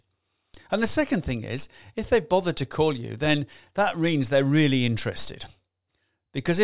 And the second thing is, if they've bothered to call you, then that means they're really interested. Because